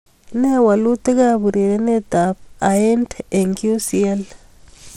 Ne walutikab urerenetab aend eng ucl